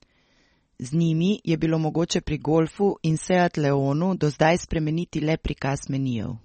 Z njimi je bilo mogoče pri golfu in seat leonu do zdaj spremeniti le prikaz menijev.